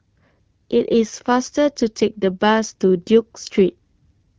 IT IS faster to Take The Bus to Duke Street